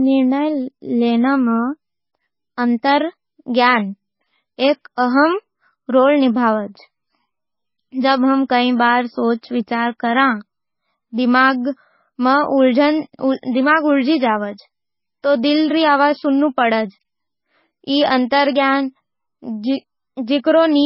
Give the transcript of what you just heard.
निर्णय लेवां में अंतर्ज्ञान एक अहम रोल निभावज। जब हम कई बार सोच-विचार कर, दिमाग में उलझ जावै है, तो दिल की आवाज सुननी पड़ै है। ई अंतर्ज्ञान, जिकरो